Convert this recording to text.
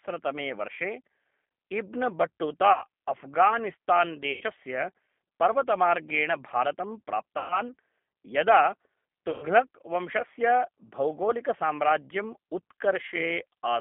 वर्षे Ibn Battuta अफ़्घानिस्तान्देशस्य पर्वतमार्गेण भारतं प्राप्तवान् यदा तुघ्लक्वंशस्य भौगोलिकसाम्राज्यम् उत्कर्षे